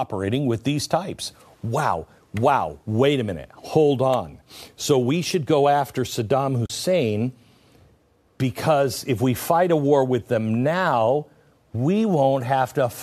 cooperating with these types. Wow, wow, wait a minute, hold on. So we should go after Saddam Hussein because if we fight a war with them now, we won't have to